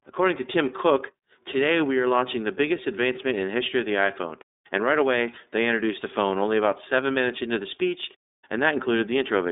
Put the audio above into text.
According to Tim Cook, today we are launching the biggest advancement in the history of the iPhone. And right away, they introduced the phone only about seven minutes into the speech, and that included the intro